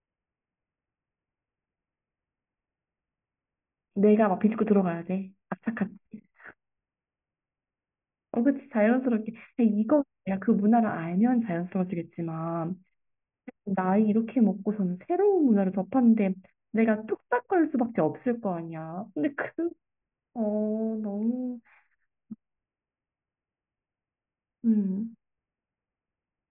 내가 막 비집고 들어가야 돼. 악착같이. 어, 그치, 자연스럽게. 아니, 이거 내가 그 문화를 알면 자연스러워지겠지만, 나이 이렇게 먹고서는 새로운 문화를 접하는데 내가 뚝딱거릴 수밖에 없을 거 아니야. 근데 그, 어, 너무, 음,